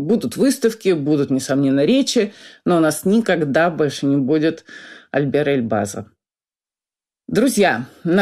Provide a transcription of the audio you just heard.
будут выставки, будут, несомненно, речи, но у нас никогда больше не будет Альбера Эльбаза. Друзья, на